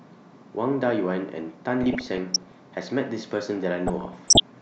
Wang Dayuan and Tan Lip Seng has Met This Person that I know of